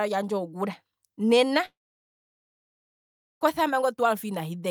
lyandje ongula, nena kotha manga otwelve inahi dhenga,